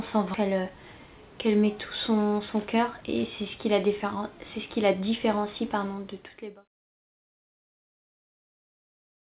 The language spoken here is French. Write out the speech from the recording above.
sent qu'elle qu'elle met tout son, son cœur et c'est ce qui la, c'est ce qui la différencie pardon, de toutes les box quand on l'ouvre